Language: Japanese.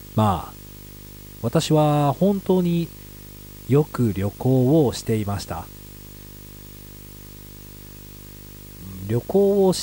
まあ、私は本当によく旅行をしていました。旅行をし